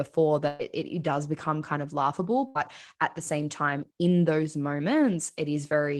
before that it, it, does become kind of laughable. But at the same time, in those moments, it is very,